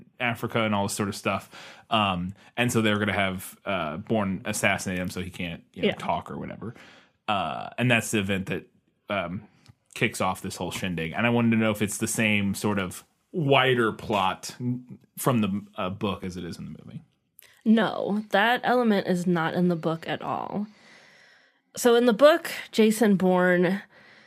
Africa and all this sort of stuff. Um, and so they're going to have uh, Bourne assassinate him so he can't you know, yeah. talk or whatever. Uh, and that's the event that um, kicks off this whole shindig. And I wanted to know if it's the same sort of wider plot from the uh, book as it is in the movie. No, that element is not in the book at all. So in the book, Jason Bourne